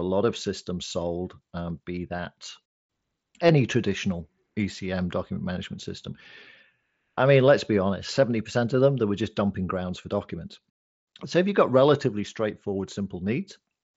lot of systems sold, um, be that any traditional ECM document management system. I mean, let's be honest, 70% of them, they were just dumping grounds for documents. So if you've got relatively straightforward, simple needs,